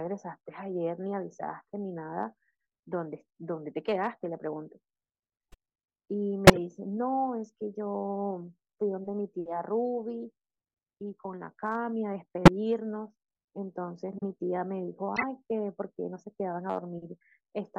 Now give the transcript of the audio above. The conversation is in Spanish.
regresaste ayer, ni avisaste, ni nada? ¿Dónde, dónde te quedaste? Le pregunto. Y me dice, no, es que yo fui donde mi tía Ruby y con la Cami a despedirnos. Entonces mi tía me dijo, ay, que por qué no se quedaban a dormir esta